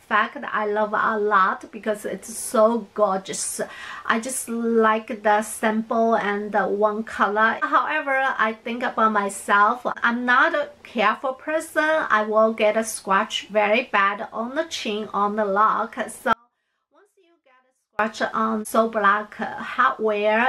fact, I love a lot because it's so gorgeous. I just like the sample and the one color. However, I think about myself, I'm not a careful person. I will get a scratch very bad on the chin, on the lock. So scratch on So Black hardware,